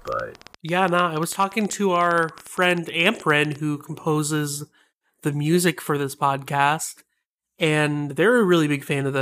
but yeah. Nah, I was talking to our friend AmpRen who composes the music for this podcast, and they're a really big fan of